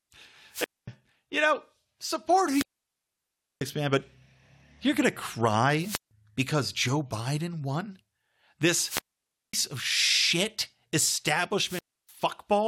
you know, support politics, man, but you're going to cry because Joe Biden won? This piece of shit establishment fuckball?